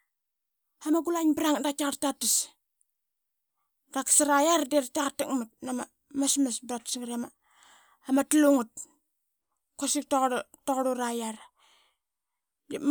bra tas ngat ima hungat quasik taquar ura i yara. Dep